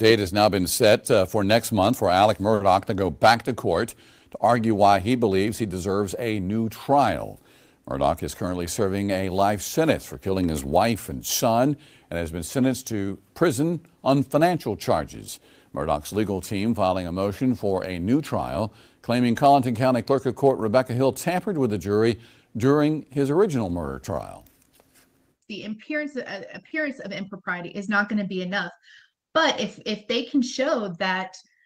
date has now been set uh, for next month for Alec Murdaugh to go back to court to argue why he believes he deserves a new trial. Murdaugh is currently serving a life sentence for killing his wife and son and has been sentenced to prison on financial charges. Murdaugh's legal team filing a motion for a new trial, claiming Colleton County Clerk of Court Rebecca Hill tampered with the jury during his original murder trial the appearance uh, appearance of impropriety is not going to be enough but if if they can show that